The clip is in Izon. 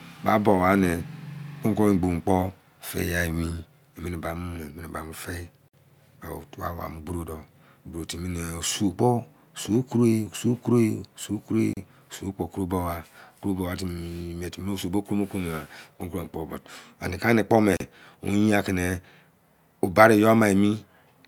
ba bowa me, ogun go kpo feyai emi, emẹnẹ ba mo gboro dọ osuwu kpo, osuwu koro e, osuwu koro bọ wa ane ka nẹ pọ mẹ o bare you mimi